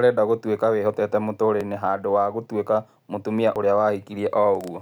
ũtarenda gũtuĩka wĩhoteete mũtũrĩre-inĩ, handũ wa gũtuĩka mũtumia ũrĩa wahĩkire o-ũguo?"